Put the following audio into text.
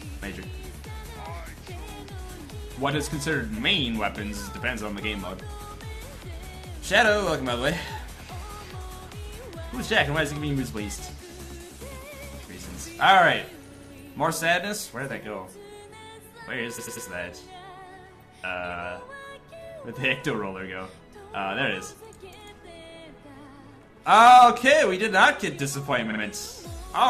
Major. What is considered main weapons depends on the game mode. Shadow, welcome by the way. Who's Jack and why is he being you his Reasons. Alright. More sadness? Where did that go? Where is that? Uh, where'd the Ecto Roller go? Uh, there it is. Okay, we did not get disappointment.